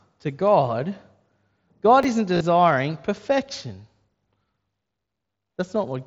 to God, God isn't desiring perfection. That's not what